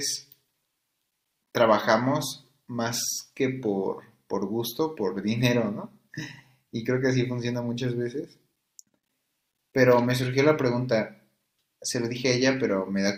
trabajamos más que por, por gusto, por dinero, ¿no? Y creo que así funciona muchas veces. Pero me surgió la pregunta, se lo dije a ella, pero me da